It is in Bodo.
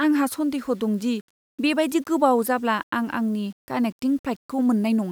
आंहा सन्देह' दं दि बेबायदि गोबाव जाब्ला आं आंनि कानेक्टिं फ्लाइटखौ मोन्नाय नङा।